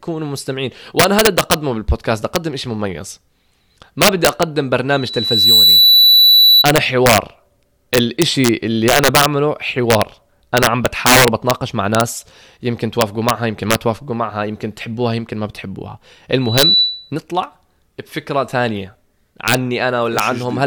مستمعين وانا هذا بدي اقدمه بالبودكاست بدي اقدم شيء مميز ما بدي اقدم برنامج تلفزيوني انا حوار الاشي اللي انا بعمله حوار انا عم بتحاور بتناقش مع ناس يمكن توافقوا معها يمكن ما توافقوا معها يمكن تحبوها يمكن ما بتحبوها المهم نطلع بفكره ثانيه عني انا ولا عنهم هل